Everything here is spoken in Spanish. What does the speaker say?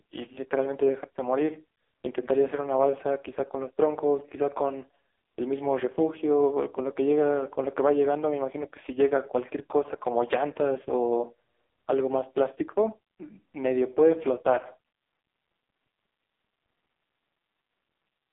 y, y literalmente dejarte morir. Intentaría hacer una balsa quizá con los troncos, quizá con el mismo refugio, o con lo que llega, con lo que va llegando. Me imagino que si llega cualquier cosa como llantas o algo más plástico, m- medio puede flotar.